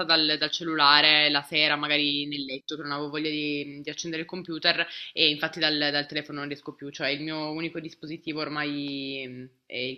dal, dal cellulare la sera, magari nel letto, che non avevo voglia di, di accendere il computer e infatti dal, dal telefono non riesco più, cioè il mio unico dispositivo ormai mm, è il